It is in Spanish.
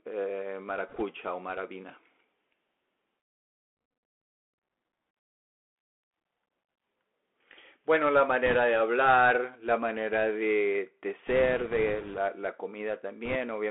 eh, maracucha o maravina. Bueno, la manera de hablar, la manera de, de ser, de la, la comida también,